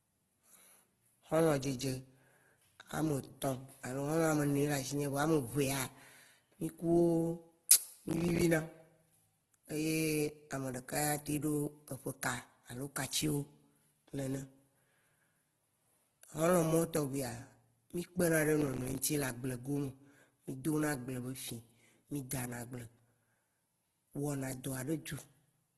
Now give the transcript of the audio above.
xɔlɔ̃dzedze ame tsɔ alo xɔlɔ̃ ame nĩ ye lé asinyĩ. vɔa ame vea, mí kuwo mi vivina. yé amɛ ɖeka ya téŋ ɖo eƒe ka alo katsi wo nènè. Xɔlɔ̃ mawo tɔgbéa, mi kpéna ɖé nɔnɔɛ ŋ'tsi lé agblé gome, mí dona agble be fì. Mi dana glé. Wɔna dɔa ɖe dzu